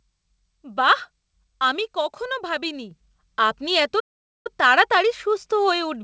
বাঃ! আমি কখনও ভাবিনি আপনি এত তাড়াতাড়ি সুস্থ হয়ে